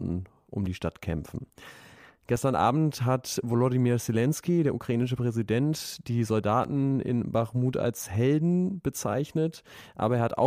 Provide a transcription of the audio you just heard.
um die Stadt kämpfen. Gestern Abend hat Volodymyr Zelensky, der ukrainische Präsident, die Soldaten in Bachmut als Helden bezeichnet, aber er hat